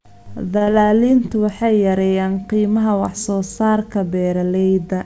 Dallaaliintu waxay yareeyaan qiimaha wax soo saarka beeralayda.